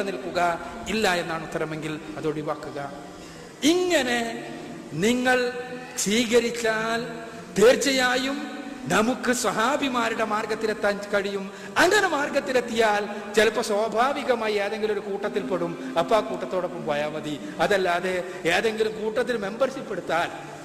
നിൽക്കുക ഇല്ല എന്നാണ് ഉത്തരമെങ്കിൽ അത് ഒഴിവാക്കുക ഇങ്ങനെ നിങ്ങൾ സ്വീകരിച്ചാൽ തീർച്ചയായും നമുക്ക് സ്വഹാബിമാരുടെ മാർഗത്തിലെത്താൻ കഴിയും അങ്ങനെ മാർഗത്തിലെത്തിയാൽ ചിലപ്പോൾ സ്വാഭാവികമായി ഏതെങ്കിലും ഒരു കൂട്ടത്തിൽ പെടും അപ്പൊ ആ കൂട്ടത്തോടൊപ്പം പോയാൽ മതി അതല്ലാതെ ഏതെങ്കിലും കൂട്ടത്തിൽ മെമ്പർഷിപ്പ് എടുത്താൽ